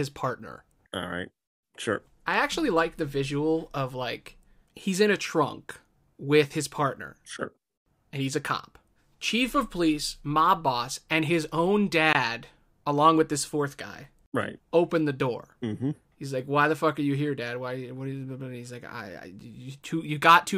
his partner. All right, sure. I actually like the visual of like he's in a trunk with his partner. Sure and he's a cop, chief of police, mob boss, and his own dad, along with this fourth guy, right, open the door. Mm-hmm. He's like, "Why the fuck are you here, Dad? Why? What is?" And he's like, "I, I you too, you got too